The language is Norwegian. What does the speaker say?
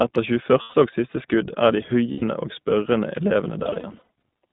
Etter 21. og siste skudd er de huiende og spørrende elevene der igjen.